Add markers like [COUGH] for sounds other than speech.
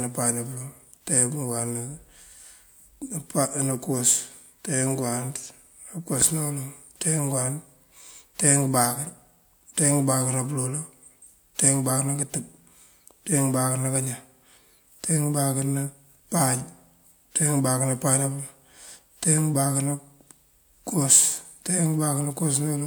ná kañan, ngёntáajá ngёwáanţ ná páaj, ngёntáajá ngёwáanţ ná páaj ná pёloŋ, ngёntáajá ngёwáanţ ná [HESITATION] kёwas, ngёntáaajá ngёwáanţ ná kёwas ná pёloŋ, ngёntáaajá ngёbáakёr, ngёntáajá ngёbáakёr ná pёloolan, ngёntáajá ngёbáakёr ná kёtёb, ngёntáajá ngёbáakёr kañan, ngёntáajá ngёbáakёr ná páaj, ngёntáajá ngёbáakёr ná páaj ná pёloŋ, ngёntáajá ngёbáakёr ná kёwas, ngёntáajá ngёbáakёr ná kёwas ná pёloŋ,